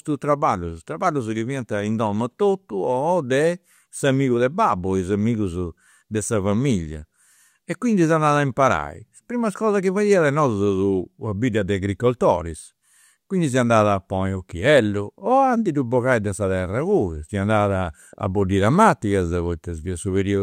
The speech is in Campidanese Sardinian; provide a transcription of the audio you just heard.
custus traballus, traballus chi fiant in domu a totu o de s'amigu de babbu, is amigus de sa familia. E quindi seu andau a imparai, is primas cosas chi fadia, nosu seus una bidda de agricoltoris, quindi seu andau a poniri ochiellus o anche a ddu bogai de sa terra puru, si andat a bodiri tamatigas, poita fiat su periudu